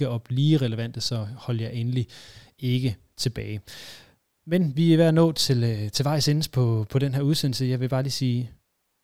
og blive relevante, så hold jer endelig ikke tilbage. Men vi er ved at nå til, øh, til vejs ende på, på den her udsendelse. Jeg vil bare lige sige